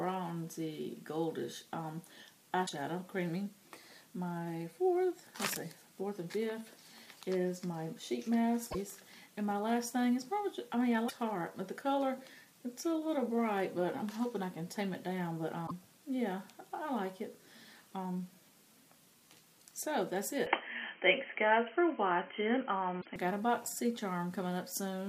bronzy goldish um, eyeshadow creamy. My fourth, let's see, fourth and fifth is my sheet mask face. And my last thing is probably, just, I mean, I Tarte, but the color, it's a little bright, but I'm hoping I can tame it down. But, um, yeah, I like it. Um, so, that's it. Thanks, guys, for watching. Um, I got a BoxyCharm coming up soon.